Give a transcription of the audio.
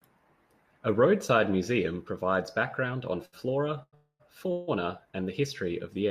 A roadside museum provides background on flora, fauna, and the history of the